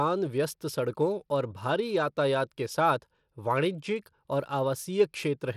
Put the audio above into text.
व्यस्त सड़कों और भारी यातायात के साथ वाणिज्यिक और आवासीय क्षेत्र